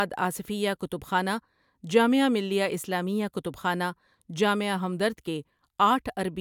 آصفیہ کتب خانہ، جامعہ ملیہ اسلامیہ کتب خانہ، جامعہ ہمدرد کے آٹھ عربی